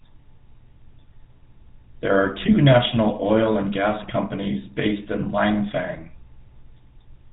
There are two national oil and gas companies based in Langfang.